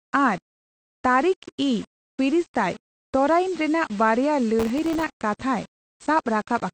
ᱟᱨ ᱛᱟᱨᱤᱠᱷᱼᱤᱼᱯᱷᱤᱨᱤᱥᱛᱟᱭ ᱛᱚᱨᱟᱭᱤᱱ ᱨᱮᱱᱟᱜ ᱵᱟᱨᱭᱟ ᱞᱟᱹᱲᱦᱟᱹᱭ ᱨᱮᱱᱟᱜ ᱠᱟᱛᱷᱟᱭ ᱥᱟᱵ ᱨᱟᱠᱟᱵ